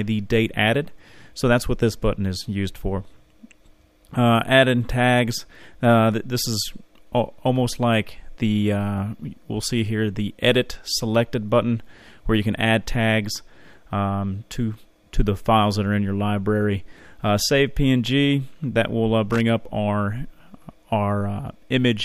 the date added. So that's what this button is used for. Uh, add in tags. Uh, th this is almost like the, uh, we'll see here, the edit selected button where you can add tags um, to, to the files that are in your library. Uh, save PNG, that will uh, bring up our, our uh, image